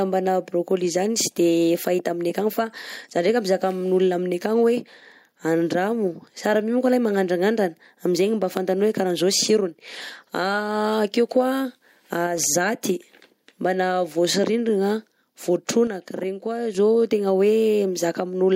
mbana brocolis zany tsy de fahita amineh akagny fa zah ndreka mizaka amin'olo amineh akagny hoe andramo sara mi moko alay magnandragnandrana aminjegny mba fantanao hoe karanjany tsirony, akeo koà zaty mbana vaotsirindrigna, vaotronaka regny koà zao tegna hoe mizaka amin'olo